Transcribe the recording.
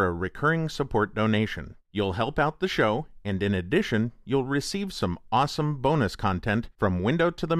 a recurring support donation. You'll help out the show, and in addition, you'll receive some awesome bonus content from Window to the